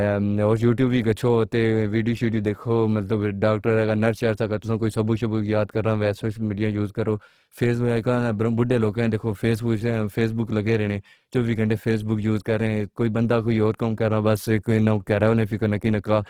اور یوٹیوب بھی گچو ویڈیو دیکھو مطلب ڈاکٹر یا نرس شرز اگر تساں کوئی صبح سبق یاد کرنا وے سوشل میڈیا یوز کرو فیس برم بڈھے لوگوں نو دیکھو فیس بک لگے رہنے چووی گھنٹے فیس بک یوز کریں کوئی بندہ کوئی اور کم کراں بس نہ گران نو فکر نکی نکا